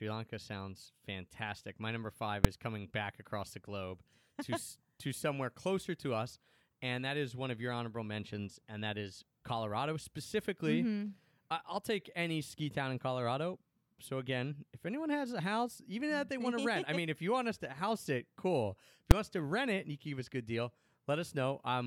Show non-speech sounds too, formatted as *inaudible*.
Lanka sounds fantastic. My number five is coming back across the globe to to somewhere closer to us, and that is one of your honorable mentions, and that is Colorado specifically. Mm-hmm. I- I'll take any ski town in Colorado. So again, if anyone has a house, even that they want to *laughs* rent, I mean, if you want us to house it, cool. If you want us to rent it and you give us a good deal, let us know. I'm